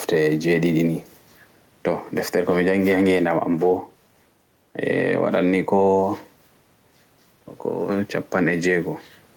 ɗefte jeɗiɗi ni ɗefte komi jangi ha nɗe nɗam am ɓo waɗan ni ko cappan e jego